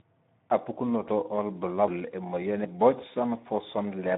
kaa pukunoto olbulabul emoyian Borjeson Forssman